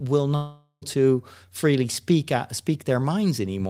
will not to freely speak uh, speak their minds anymore